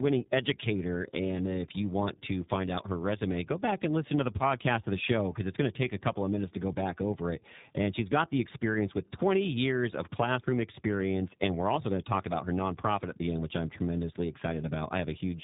winning educator. And if you want to find out her resume, go back and listen to the podcast of the show because it's going to take a couple of minutes to go back over it. And she's got the experience with 20 years of classroom experience. And we're also going to talk about her nonprofit at the end, which I'm tremendously excited about. I have a huge